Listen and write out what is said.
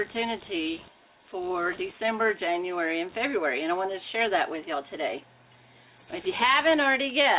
opportunity for December, January, and February, and I wanted to share that with y'all today. If you haven't already